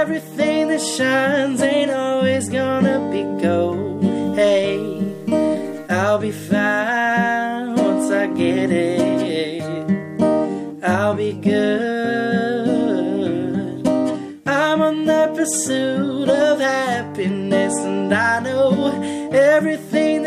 everything that shines ain't always gonna be gold Hey, I'll be fine I get it, I'll be good. I'm on the pursuit of happiness, and I know everything